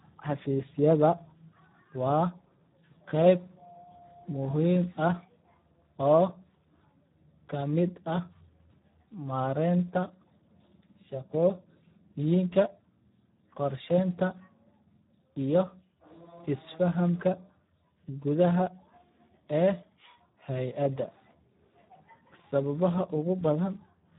xafisyaada waa miid muhiim ah oo kamiid ah marenta shaqoyinka korshenta iyo isfahanka gudhaha ee hayada sawabaha ugu badan